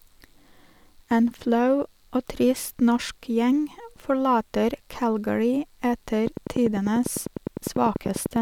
En flau og trist norsk gjeng forlater Calgary etter tidenes svakeste